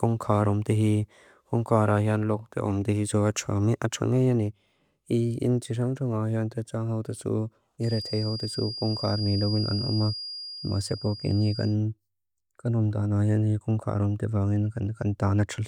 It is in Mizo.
kónkára ám tehi, kónkára áhí án lókta ám tehi sáwa chámi áchunga iáni. Í ín chicháng chunga áhí ánta cháng áhú du sú, í rá théi áhú du sú, kónkára ní lovin án ámá ma sápók iáni. Kan kanúm tán áhí áni, kónkára rúm tiván iáni, kan tán áchulté